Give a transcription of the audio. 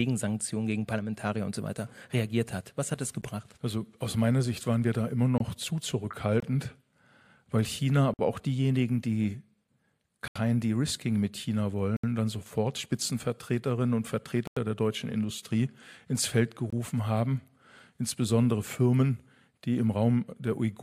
Gegensanktionen gegen Parlamentarier Bulgarien und so weiter reagiert hat. Was hat es gebracht? Also aus meiner Sicht waren wir da immer noch zu zurückhaltend, weil China, aber auch diejenigen, die kein De-Risking mit China wollen, dann sofort Spitzenvertreterinnen und Vertreter der deutschen Industrie ins Feld gerufen haben, insbesondere Firmen, die im Raum der